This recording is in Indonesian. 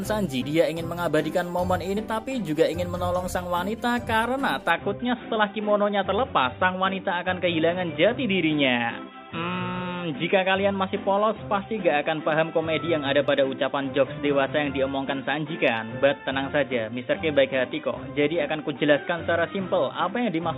Sanji, dia ingin mengabadikan momen ini tapi juga ingin menolong sang wanita karena takutnya setelah kimononya terlepas, sang wanita akan ke kehilangan jati dirinya. Hmm, jika kalian masih polos, pasti gak akan paham komedi yang ada pada ucapan jokes dewasa yang diomongkan Sanji kan? But tenang saja, Mr. K baik hati kok. Jadi akan kujelaskan secara simpel apa yang dimaksud